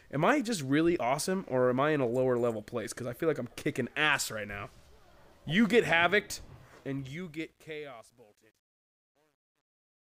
Am I just really awesome, or am I in a lower level place? Because I feel like I'm kicking ass right now. You get havoced, and you get chaos bolted, or incinerated.